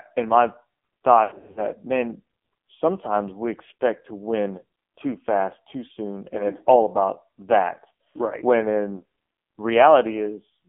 and my thought is that, man, sometimes we expect to win too fast, too soon, and mm-hmm. it's all about that. Right. When in reality is